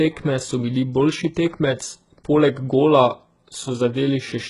tekme so bili boljši tekmec, poleg gola so zadeli še